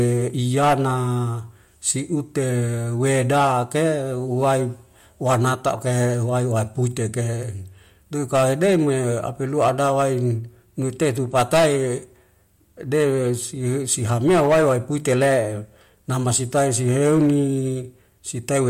yana siute wedak ke uwae warna tauk ke huwae wae pui teke due kaebei moe apelua ada wain nuwitea tu pakai de si sihamea wae wae puitele'e namasitai siheuni sitai